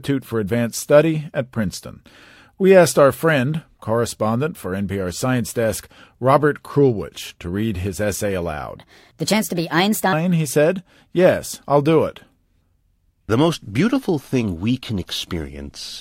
for Advanced Study at Princeton. We asked our friend, correspondent for NPR Science Desk, Robert Krulwich, to read his essay aloud. The chance to be Einstein, he said. Yes, I'll do it. The most beautiful thing we can experience